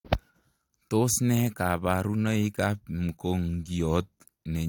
Tos ne kabaruboik ap Mukongiot